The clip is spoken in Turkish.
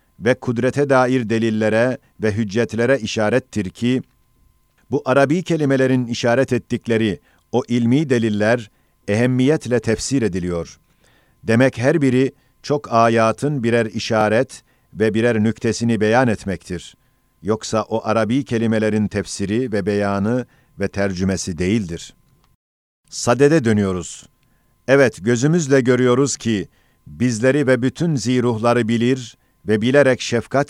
ve kudrete dair delillere ve hüccetlere işarettir ki, bu Arabi kelimelerin işaret ettikleri o ilmi deliller ehemmiyetle tefsir ediliyor. Demek her biri çok ayatın birer işaret ve birer nüktesini beyan etmektir. Yoksa o Arabi kelimelerin tefsiri ve beyanı ve tercümesi değildir. Sadede dönüyoruz. Evet, gözümüzle görüyoruz ki bizleri ve bütün ziruhları bilir ve bilerek şefkatle